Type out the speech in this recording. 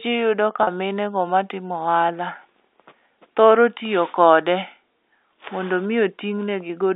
iyudo ka minego matimo ohala thoro tiyo kode mondo omi oting'ni godo